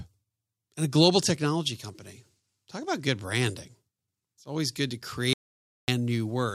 and a global technology company. Talk about good branding. It's always good to create brand new word,